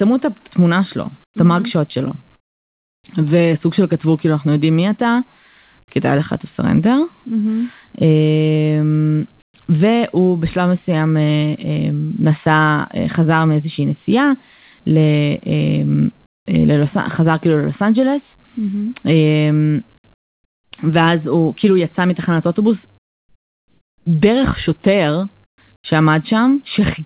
את התמונה שלו, mm-hmm. את המאג mm-hmm. שוט שלו. וסוג של כתבו, כאילו, אנחנו יודעים מי אתה, כדאי לך to surrender. Mm-hmm. אמ, והוא בשלב מסוים אה, אמ, נסע, אה, חזר מאיזושהי נסיעה, ל, אה, ללוס, חזר כאילו ללוס אנג'לס, mm-hmm. ואז הוא כאילו יצא מתחנת אוטובוס, דרך שוטר שעמד שם, שחיכה,